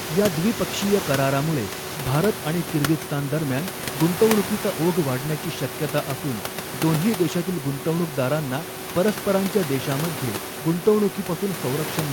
या द्विपक्षीय करारामुळे भारत आणि किर्गिजस्तान दरम्यान गुंतवणुकीचा ओघ वाढण्या़ची शक्यता असून दोन्ही देशातील गुंतवणूकदारांना परस्परांच्या देशांमध्ये गुंतवणूकीपासून संरक्षण